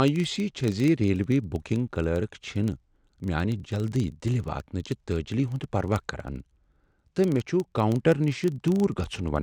مایوسی چھےٚ زِ ریلوے بکنگ کلرک چھنہٕ میانہ جلدی دِلہ واتنٕچہِ تٲجلی ہُند پروا كران تہٕ مے٘ چھُ كاونٹر نشہ دوٗر گژھُن